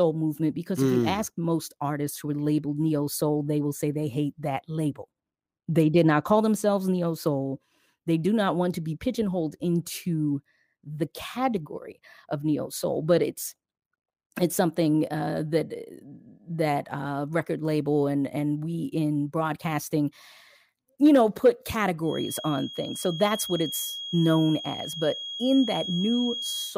movement because mm. if you mm. ask most artists who are labeled neo soul, they will say they hate that label. They did not call themselves neo soul. They do not want to be pigeonholed into the category of neo soul, but it's it's something uh, that that uh, record label and and we in broadcasting you know put categories on things so that's what it's known as but in that new